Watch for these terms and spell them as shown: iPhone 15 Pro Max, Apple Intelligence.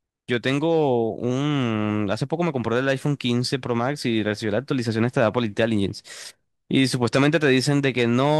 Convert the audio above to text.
Yo tengo un... Hace poco me compré el iPhone 15 Pro Max y recibió la actualización esta de Apple Intelligence. Y supuestamente te dicen de que